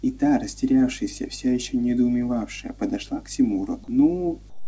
И та, растерявшаяся, все еще недоумевающая, подошла к Тимуру: – Ну…